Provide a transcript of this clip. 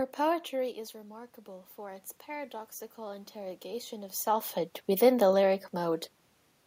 poetry is remarkable for its paradoxical interrogation of selfhood within the lyric mode.